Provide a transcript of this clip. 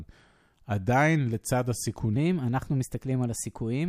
עדיין לצד הסיכונים, אנחנו מסתכלים על הסיכויים,